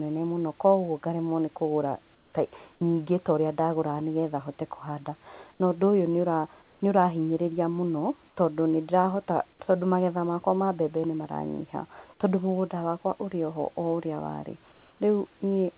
mũnene mũno, koguo ngaremwo nĩkũgũra nyingĩ ta ũrĩa ndagũraga nĩguo hote kũhanda, na ũndũ ũyũ nĩũrahinyĩrĩria mũno tondũ nĩndĩrahota, tondũ magetha makwa ma mbembe nĩmaranyiha, tondũ mũgũnda wakwa ũrĩoho oũrĩa warĩ, rĩu niĩ.